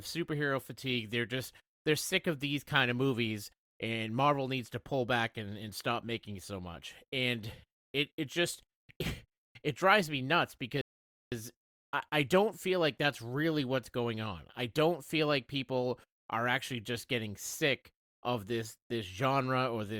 superhero fatigue. They're just they're sick of these kind of movies and Marvel needs to pull back and, and stop making so much. And it, it just it drives me nuts because I, I don't feel like that's really what's going on. I don't feel like people are actually just getting sick of this this genre or this